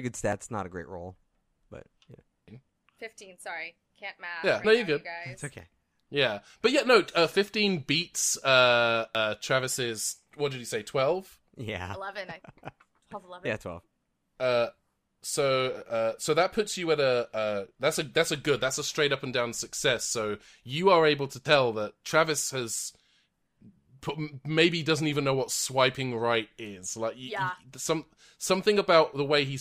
good stats. Not a great roll, but yeah. Fifteen. Sorry, can't math. Yeah, right no, you're good. You it's okay. Yeah, but yeah, no. Uh, Fifteen beats uh, uh, Travis's. What did he say? Twelve. Yeah. Eleven. I, 12, 11. Yeah, twelve. Uh, so uh, so that puts you at a uh, that's a that's a good that's a straight up and down success. So you are able to tell that Travis has maybe doesn't even know what swiping right is. Like yeah. some something about the way he's